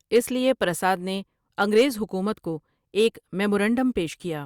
اس لیے پرساد نے انگریز حکومت کو ایک میمورنڈم پیش کیا ۔